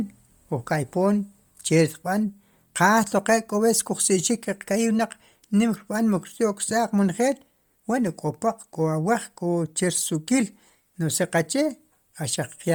koj kaypon che ri xqb'an qajtloqe' koves koj sik'xik keq kaqiy wna'q nimkb'an mu keryok rsaq njel wen nu' kopoq ko awaj ko che rsuk'kil nu'si qache axaq